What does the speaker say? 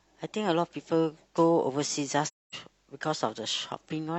I think a lot of people go overseas just because of the shopping